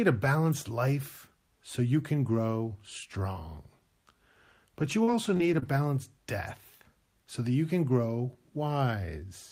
a balanced life so you can grow strong. But you also need a balanced death so that you can grow wise.